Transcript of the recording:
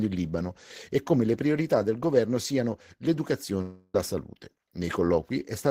il Libano e come le priorità del governo siano l'educazione la salute. Nei colloqui è stata